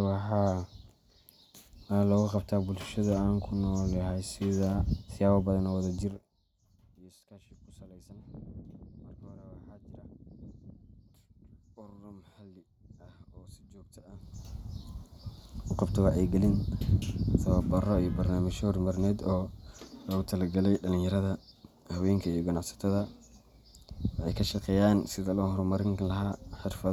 waxaa looga qabtaa bulshada aan ku noolahay siyaabo badan oo wadajir iyo is-kaashi ku saleysan. Marka hore, waxaa jira ururo maxalli ah oo si joogto ah u qabta wacyigelin, tababaro, iyo barnaamijyo horumarineed oo loogu talagalay dhalinyarada, haweenka, iyo ganacsatada. Waxay ka shaqeeyaan sidii loo horumarin lahaa xirfadaha